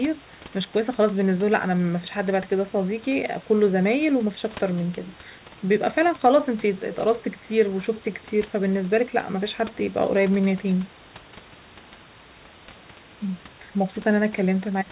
مش كويسه خلاص بالنسبه له لا انا ما فيش حد بعد كده صديقي كله زمايل وما فيش اكتر من كده بيبقى فعلا خلاص انت اتقرصت كتير وشفت كتير فبالنسبه لك لا ما فيش حد يبقى قريب مني تاني مبسوطه ان انا اتكلمت معاك